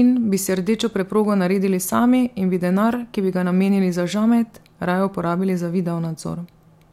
bi si rdečo preprogo naredili sami in bi denar, ki bi ga namenili za žamet, raje uporabili za video nadzor.